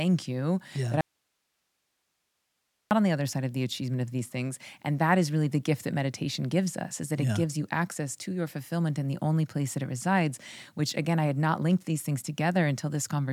thank you, yeah. that I not on the other side of the achievement of these things. And that is really the gift that meditation gives us, is that it yeah. gives you access to your fulfillment in the only place that it resides, which again, I had not linked these things together until this